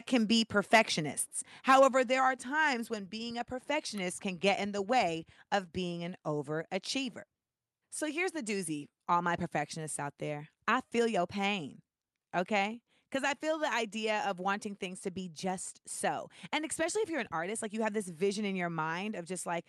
can be perfectionists. However, there are times when being a perfectionist can get in the way of being an overachiever. So here's the doozy all my perfectionists out there, I feel your pain. Okay? Because I feel the idea of wanting things to be just so. And especially if you're an artist, like you have this vision in your mind of just like,